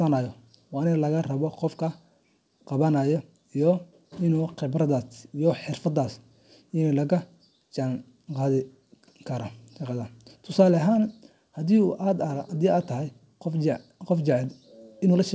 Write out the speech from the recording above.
codsanayso, waxa laga rabo qofka qabanaya, iyo in khibradahaaga iyo xirfadahaaga ay la jaanqaadi karaan shaqadaas. Tusaale ahaan, haddii aad tahay qof jecel la